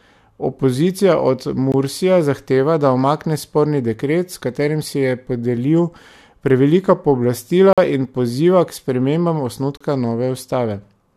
Opozicija od Mursija zahteva, da umakne sporni dekret, s katerim si je podelil prevelika pooblastila, in poziva k spremembam osnutka nove ustave.